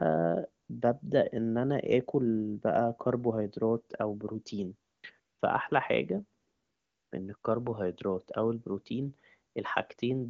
ببدا ان انا اكل بقى كربوهيدرات او بروتين فاحلى حاجه ان الكربوهيدرات او البروتين الحاجتين